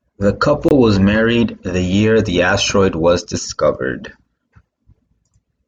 The couple was married the year the asteroid was discovered.